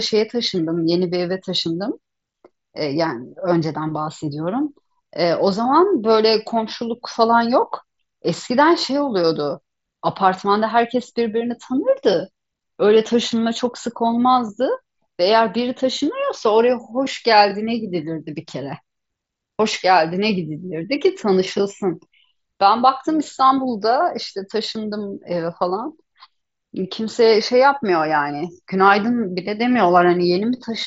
şeye taşındım, yeni bir eve taşındım. E, yani önceden bahsediyorum. E, o zaman böyle komşuluk falan yok. Eskiden şey oluyordu. Apartmanda herkes birbirini tanırdı. Öyle taşınma çok sık olmazdı. Ve eğer biri taşınıyorsa oraya hoş geldine gidilirdi bir kere. Hoş geldine gidilirdi ki tanışılsın. Ben baktım İstanbul'da işte taşındım e, falan. Kimse şey yapmıyor yani. Günaydın bile demiyorlar. Hani yeni mi